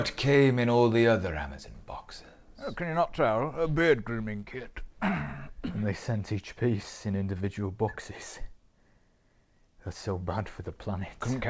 came in all the other Amazon Oh, can you not tell? A beard grooming kit. and they sent each piece in individual boxes. That's so bad for the planet. Couldn't